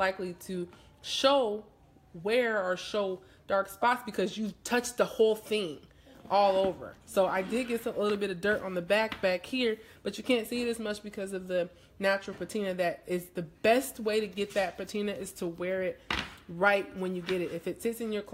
likely to show wear or show dark spots because you touched the whole thing all over. So I did get some, a little bit of dirt on the back back here, but you can't see it as much because of the natural patina that is the best way to get that patina is to wear it right when you get it. If it sits in your